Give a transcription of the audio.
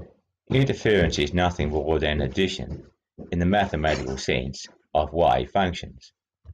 Interference is nothing more than the addition, in the mathematical sense, of wave functions.